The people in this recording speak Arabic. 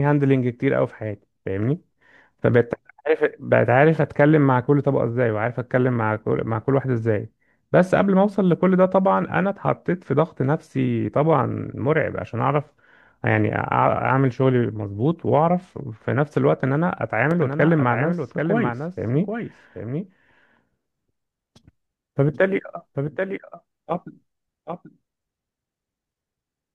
هاندلنج كتير قوي في حياتي فاهمني فبقيت عارف بقيت عارف اتكلم مع كل طبقه ازاي وعارف اتكلم مع كل مع كل واحده ازاي بس قبل ما اوصل لكل ده طبعا انا اتحطيت في ضغط نفسي طبعا مرعب عشان اعرف يعني أع- اعمل شغلي مظبوط واعرف في نفس الوقت ان انا اتعامل واتكلم مع ناس كويس فاهمني فبالتالي